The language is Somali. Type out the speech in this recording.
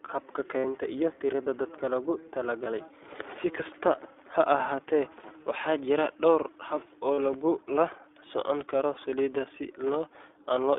habka karinta, iyo tirada dadka loogu talagalay. Si kastaba ha ahaatee, waxaa jira dhowr hab oo lagula socon karo saliidda si aan loo